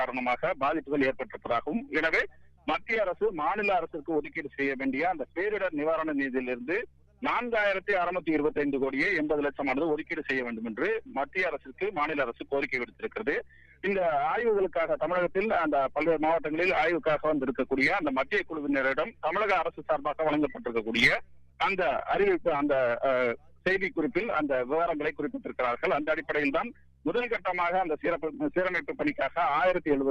காரணமாக பாதிப்புகள் ஏற்பட்டிருப்பதாகவும் எனவே மத்திய அரசு மாநில அரசுக்கு ஒதுக்கீடு செய்ய வேண்டிய அந்த பேரிடர் நிவாரண நிதியிலிருந்து நான்காயிரத்தி அறுநூத்தி இருபத்தி ஐந்து கோடியே எண்பது லட்சமானது ஒதுக்கீடு செய்ய வேண்டும் என்று மத்திய அரசுக்கு மாநில அரசு கோரிக்கை விடுத்திருக்கிறது இந்த ஆய்வுகளுக்காக தமிழகத்தில் அந்த பல்வேறு மாவட்டங்களில் ஆய்வுக்காக வந்திருக்கக்கூடிய அந்த மத்திய குழுவினரிடம் தமிழக அரசு சார்பாக வழங்கப்பட்டிருக்கக்கூடிய அந்த அறிவிப்பு அந்த செய்தி குறிப்பில் அந்த விவரங்களை குறிப்பிட்டிருக்கிறார்கள் அந்த அடிப்படையில் தான் முதல் கட்டமாக அந்த சீரமைப்பு பணிக்காக ஆயிரத்தி எழுபது